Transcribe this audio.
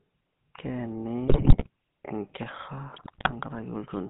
Keeni inkera tengarakii olchoni